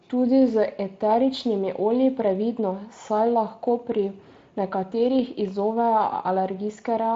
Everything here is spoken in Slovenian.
Tudi z eteričnimi olji previdno, saj lahko pri nekaterih izzovejo alergijske